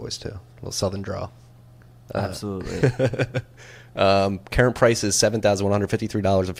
voice too. A little Southern draw. Uh, Absolutely. um, current price is seven thousand one hundred fifty-three dollars and